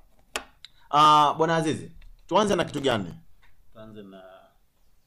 uh, bwana Azizi, tuanze na kitu gani? Tuanze na